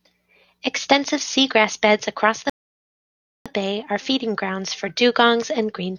Extensive seagrass beds across the bay are feeding grounds for Dugongs and Green